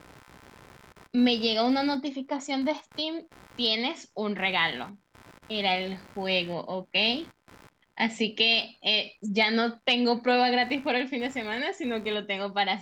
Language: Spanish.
me llega una notificación de Steam, tienes un regalo. Era el juego, ¿ok? Así que eh, ya no tengo prueba gratis por el fin de semana, sino que lo tengo para